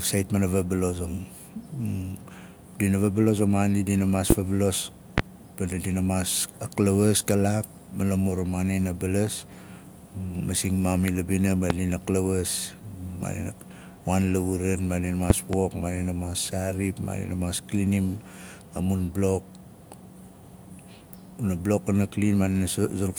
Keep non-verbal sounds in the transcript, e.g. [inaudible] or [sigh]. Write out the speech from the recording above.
saait pana vabalosang [hesitation] dina vaboloz a maana dina maas fabalos pana dina maas a klawas kalak ma lamur a maana ana balas. Masing maam ila bina maadina maas klawas maadina waan la uran maadina maas wok. Maadina maas saarip maadinga maas klinim a mun blok kana blok kana klin maadina zuruk